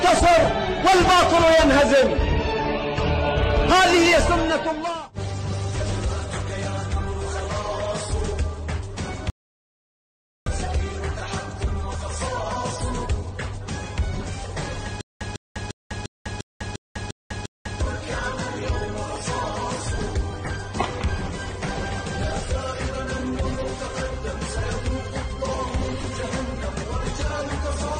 ينتصر والباطل ينهزم هذه هي سنة الله